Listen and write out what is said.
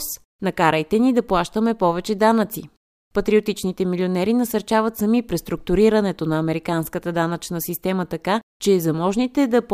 Накарайте ни да плащаме повече данъци. Патриотичните милионери насърчават сами преструктурирането на американската данъчна система така, че заможните да